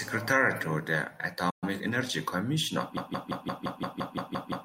Secretary to the Atomic Energy Commission of